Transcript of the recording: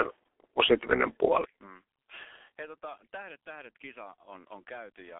positiivinen puoli. Mm. Hei tota, Tähdet tähdet kisa on, on käyty ja